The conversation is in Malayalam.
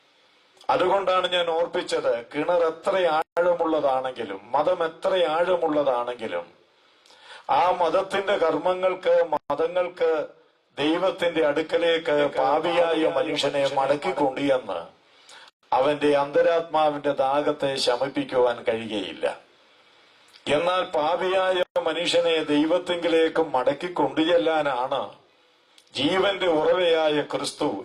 അതുകൊണ്ടാണ് ഞാൻ ഓർപ്പിച്ചത് കിണർ എത്ര ആഴമുള്ളതാണെങ്കിലും മതം എത്ര ആഴമുള്ളതാണെങ്കിലും ആ മതത്തിന്റെ കർമ്മങ്ങൾക്ക് മതങ്ങൾക്ക് ദൈവത്തിന്റെ അടുക്കലേക്ക് പാപിയായ മനുഷ്യനെ മടക്കിക്കൊണ്ടിയെന്ന് അവന്റെ അന്തരാത്മാവിന്റെ ദാഹത്തെ ശമിപ്പിക്കുവാൻ കഴിയുകയില്ല എന്നാൽ പാപിയായ മനുഷ്യനെ ദൈവത്തിങ്കിലേക്ക് മടക്കിക്കൊണ്ടുചെല്ലാനാണ് ജീവന്റെ ഉറവയായ ക്രിസ്തു